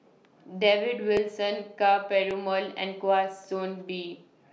David Wilson Ka Perumal and Kwa Soon Bee